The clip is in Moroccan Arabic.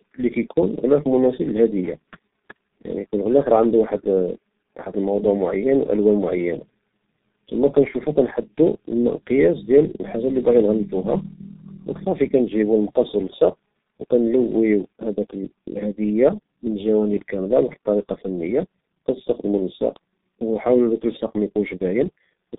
اللي كيكون غلاف مناسب للهدية يعني يكون غلاف راه عندو واحد الموضوع معين او الوان معينة ثم كنشوفو كنحددو القياس ديال الحاجة اللي كنبغيو نغلفوها او صافي كنجيبو المقص او اللصاق او كلويو هداك الهدية من الجوانب كاملة بواحد الطريقة فنية كنستخدمو اللصاق او نحاولو داك اللصاق ميكونش باين او